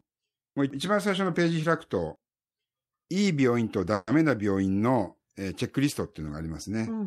もう一番最初のページ開くと、いい病院とダメな病院の、えー、チェックリストっていうのがありますね。